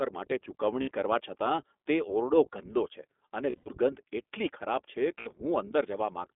માટે ચૂકવણી કરવા છતાં, તે ઓરડો ગંદો છે અને દુર્ગંધ એટલી ખરાબ છે કે હું અંદર જવા માંગતો